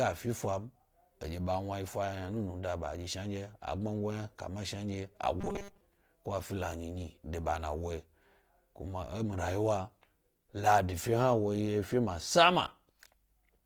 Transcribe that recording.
ga fi fa m. edye ba wna yi fa ynanunu kayna ba dyi shnanɗye agbmangonyi kama shnanɗye agowyi ko afi lani de ba nago yi. Kuma e mi rayiwa ladi fe hna woyi efe masama